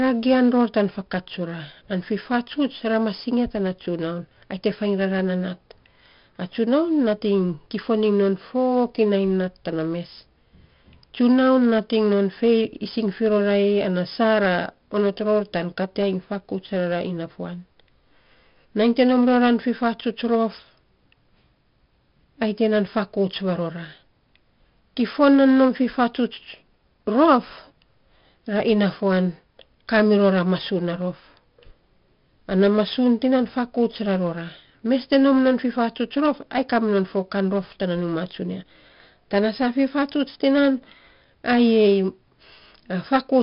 ra gian ror tan fakats tsura, an fifatsuts ra me sinj ya tan tsunaun, ainy te fainy rara na nat. A tsunaun nating kifon iny non fokinai tan tana mes. Tsunaun nat iny non fei ising fi rora ei, ana na sa ra onot ror tan kat ya iny fakaut rara ina fuan. Nainy te nom voran fifatsuts rof ai tiya nan fakauts varora. Kifon nan nom fifatsuts rof, ra inafuan kamiror a masuun na rof, ana masuun tiya nan fakauts varora. Mes te nom non fifatsuts rof ai kaminon fokan rof tan nuuma tsunia. Tana saa fifatsuts tinan ayei fakauts